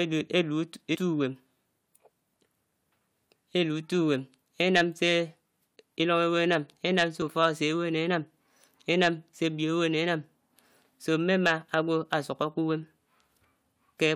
enyung èlu èti uwon èlu ètí uwèm énám sè ilòng ádò ná ènám, ènám sè ufòk ábásǐ ébò nó ènám, énàm sè ebiò ábò nó ènám so mmèmà ágwò ásukókè uwèm kè